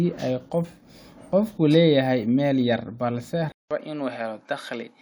qofku leeyahay meel yar, balse raba inuu helo dakhli.